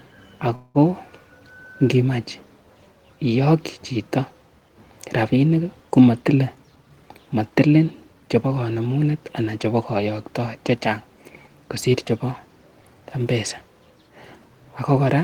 ako ngimach iyokchi chito rapinik komatile matilin chebo kanemunet anan chebo kayoktoet chechang' kosir chebo mpesa ako kora